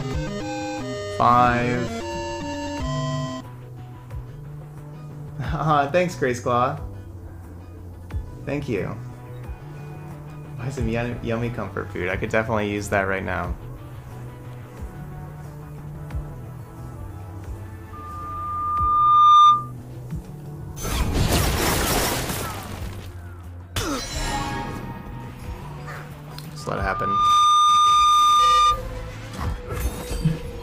five. Ah, thanks, Grace Claw. Thank you. Buy some yummy comfort food. I could definitely use that right now. Just let it happen.